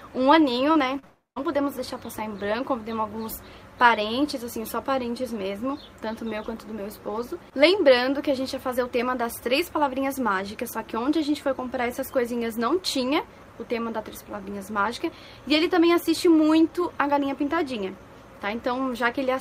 Um aninho, né? podemos deixar passar em branco, convidemos alguns parentes, assim, só parentes mesmo, tanto meu quanto do meu esposo. Lembrando que a gente ia fazer o tema das três palavrinhas mágicas, só que onde a gente foi comprar essas coisinhas não tinha o tema das três palavrinhas mágicas. E ele também assiste muito a Galinha Pintadinha, tá? Então, já que ele